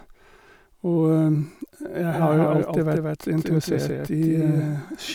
Og jeg har jo alltid vært interessert i